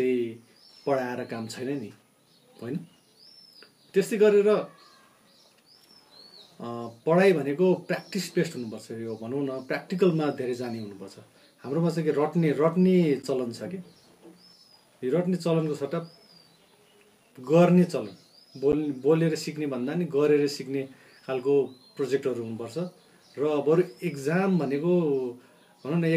चाहिँ पढाएर काम छैन नि होइन त्यस्तै गरेर पढाइ भनेको प्र्याक्टिस बेस्ड हुनुपर्छ यो भनौँ न प्र्याक्टिकलमा धेरै जाने हुनुपर्छ हाम्रोमा चाहिँ के रट्ने रट्ने चलन छ कि रट्ने चलनको सट्टा गर्ने चलन बोल बोलेर सिक्ने भन्दा नि गरेर सिक्ने खालको प्रोजेक्टहरू हुनुपर्छ र बरु एक्जाम भनेको भनौँ न